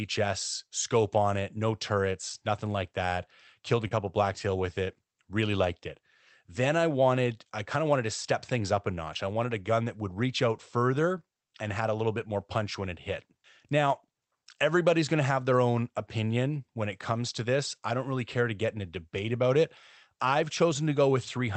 HS scope on it, no turrets, nothing like that. Killed a couple blacktail with it. Really liked it. Then I wanted, I kind of wanted to step things up a notch. I wanted a gun that would reach out further and had a little bit more punch when it hit. Now, everybody's going to have their own opinion when it comes to this. I don't really care to get in a debate about it. I've chosen to go with 300